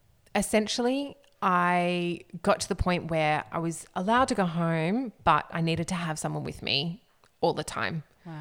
Essentially, I got to the point where I was allowed to go home, but I needed to have someone with me all the time. Wow.